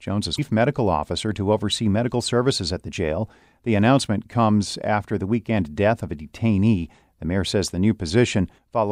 Jones is chief medical officer to oversee medical services at the jail. The announcement comes after the weekend death of a detainee. The mayor says the new position follows